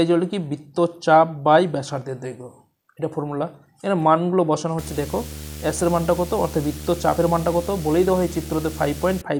equal কি চাপ by ব্যাসার্ধের দৈর্ঘ্য এটা ফর্মুলা এর মানগুলো বসানো হচ্ছে দেখো এসের মানটা কত অর্থাৎ বৃত্ত চাপের মানটা কত বলেই দেওয়া হয় চিত্রতে ফাইভ পয়েন্ট ফাইভ